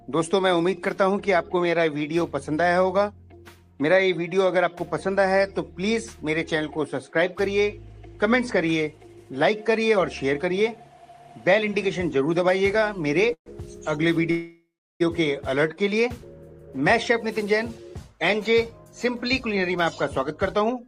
दोस्तों मैं उम्मीद करता हूं कि आपको मेरा वीडियो पसंद आया होगा मेरा ये वीडियो अगर आपको पसंद आया है तो प्लीज़ मेरे चैनल को सब्सक्राइब करिए कमेंट्स करिए लाइक करिए और शेयर करिए बेल इंडिकेशन जरूर दबाइएगा मेरे अगले वीडियो के अलर्ट के लिए मैं chef Nitin Jain N J simply culinary में आपका स्वागत करता हूँ